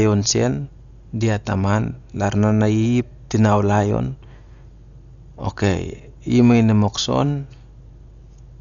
on sen. Diat taman, lar na na i ep tin naulai on. Ok I mai- in e mokson,